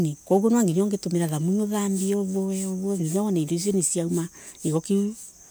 koguo ni nginya ungetumila thamuni uthambie nginya wone indo icio ni ciauma giko kiu